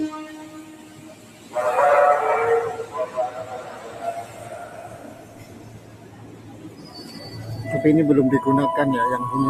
tapi ini belum digunakan ya yang ini